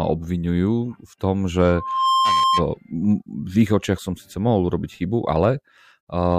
obvinujú v tom, že áno, v ich očiach som síce mohol urobiť chybu, ale